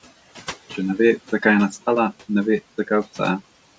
Če ne ve, zakaj je nastala, ne ve, zakaj obstaja.